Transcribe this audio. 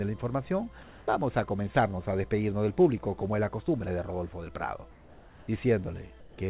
de la información, vamos a comenzarnos a despedirnos del público como es la costumbre de Rodolfo del Prado, diciéndole que